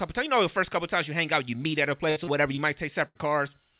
couple times, you know, the first couple times you hang out, you meet at a place or whatever. You might take separate cars.